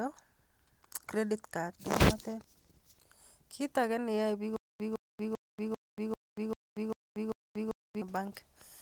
Nebo credit card. Kitage neyoe bik benkii,